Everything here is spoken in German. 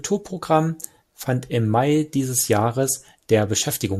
Konjunkturprogramm fand im Mai dieses Jahres der Beschäftigungsgipfel